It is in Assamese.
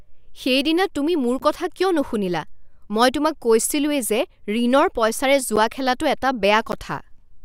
সেইদিনা তুমি মোৰ কথা কিয় নুশুনিলা? মই তোমাক কৈছিলোঁৱেই যে ঋণৰ পইচাৰে জুৱা খেলাটো এটা বেয়া কথা।